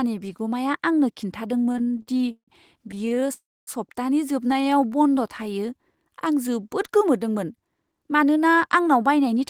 बिगुमाया आंनो खिन्थादोंमोन दि बियो सप्तानि जोबनायाव बन्द थायो, आं जोबोद गोमोदोंमोन, मानोना आंनाव बायनायनि